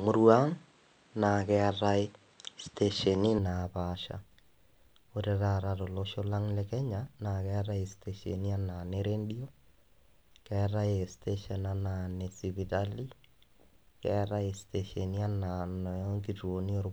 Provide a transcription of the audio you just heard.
emurua aang' naa keatai inkitesheni napaasha. Ore taata tolosho lang' le Kenya naa keatai inkitesheni anaa ine redio, eatai siteshen anaa ene sipitali, keatai inkitesheni anaa inoo inkituoni